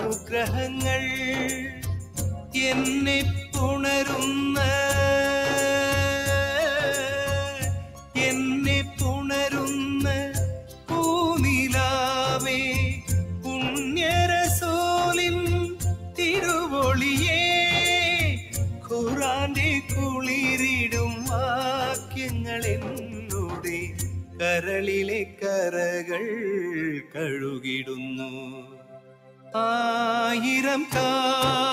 കണ്ണിലെ കറകൾ കഴുകിടുന്നു ആയിരം